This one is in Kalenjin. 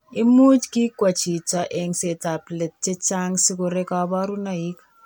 Imuch kikwo chito eng'setab let chechang' sikoreek kabarunoik.